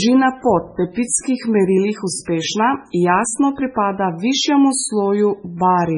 Družina, po tepitskih merilih uspešna, jasno pripada višjemu sloju barria.